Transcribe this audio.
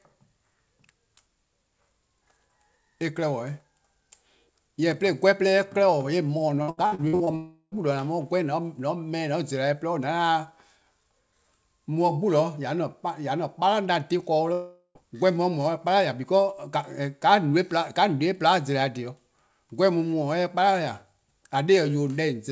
eh 'klehbor. Jorwor: :mor 'gweh 'ye 'klehbor, :yee' :mor :or ne-a 'de :ka :on no-eh dih 'de 'gbu. 'Gweh :mor :on kpon-eh dih :mor on zela-eh gwluh :mor :on 'da, mu 'de 'gbu :ya 'de 'an-a'a: kpala' 'an dhe-a ken, 'gweh-a mu 'de mu eh ;ye 'de kpala' :ya because, :ke :on no-eh gwluh' zela-eh :dhih 'o. 'Gweh-a mu mu eh 'ye 'de kpala' :ya, :eh :korn dhih 'o :eh, deh :on